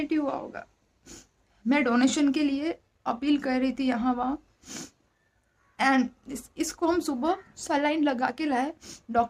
ही हुआ होगा मैं डोनेशन के लिए अपील कर रही थी यहाँ वहाँ एंड इस, इसको हम सुबह सलाइन लगा के लाए डॉक्टर